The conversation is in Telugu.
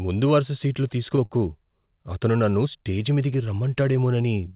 ముందు వరుస సీట్లు తీసుకోకు. అతను నన్ను స్టేజి మీదికి రమ్మంటాడేమోనని